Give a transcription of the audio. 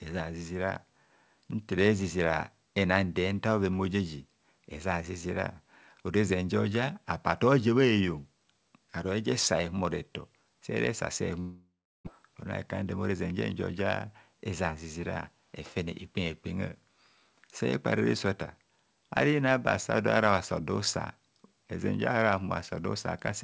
ezazizira nta ere zizira enan dee nta bhoven bhojaji ezazizira, ora ezen joja apa tor je bhaheyong aro eje sa ehumor retor, seresa, sehumor ona ekandem ora ezen jem jo ja ezazizira efene ekpegha kpegha. Se kparare ese otar ara inai aba sa dor ara bhasador husa ezen jahara bhahumor bhasa dor husa kasen